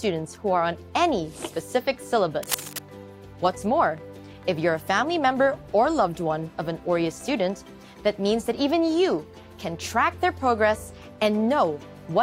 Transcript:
students who are on any specific syllabus. What's more, if you're a family member or loved one of an Aureus student that means that even you can track their progress and know what